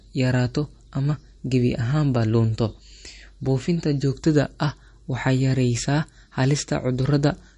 yaraato ama gebi ahaanba lunto. Buufinta joogtada ah waxay yareysaa halista cudurrada